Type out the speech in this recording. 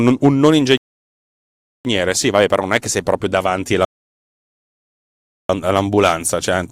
un, un, non ingegnere, sì, vabbè, però non è che sei proprio davanti all'ambulanza, cioè